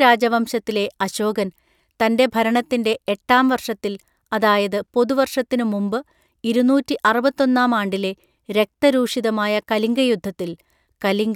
രാജവംശത്തിലെ അശോകൻ തന്‍റെ ഭരണത്തിന്‍റെ എട്ടാം വർഷത്തില്‍, അതായത് പൊതുവര്‍ഷത്തിനു മുമ്പ് ഇരുനൂറ്റിഅറുപത്തൊന്നാം ആണ്ടിലെ രക്തരൂഷിതമായ കലിംഗയുദ്ധത്തിൽ, കലിംഗം